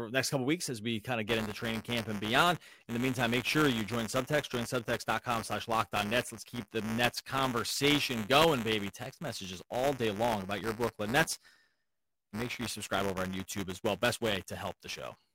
next couple weeks as we kind of get into training camp and beyond. In the meantime, make sure you join Subtext, join subtext.com slash locked Nets. Let's keep the Nets conversation going, baby. Text messages all day long about your Brooklyn Nets. And make sure you subscribe over on YouTube as well. Best way to help the show.